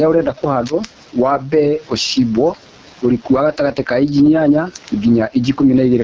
ũrenda kũhandwo wambe ũcimbwo, ũriku wa gatagatĩ ka inji inyanya nginya inji ikũmi na igĩri